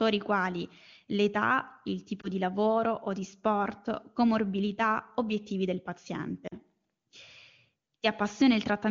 quali l'età, il tipo di lavoro o di sport, comorbilità, obiettivi del paziente. Ti appassiona il trattamento